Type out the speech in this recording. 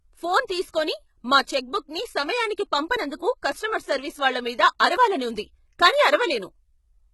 Phone తీస్కోని, మా చెక్బుక్ని సమయానికి పంపనందుకు కస్టమర్ సర్వీస్ వాళ్ళ మీద అరవాలని ఉంది కానీ అరవలేను.